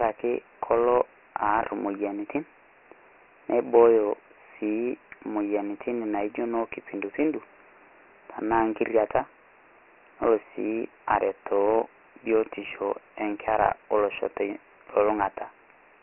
tenkarake kelo aar imoyiaritin, neibooyo sii emoyian naijo ene kipindupindu, anaa nkiriata, nelo sii aretoo biotisho o nkera olosho telulung'ata.